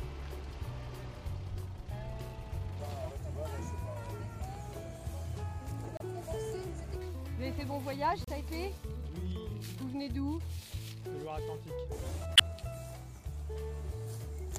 Vous avez fait bon voyage, ça a été Oui. Vous venez d'où De Loire-Atlantique.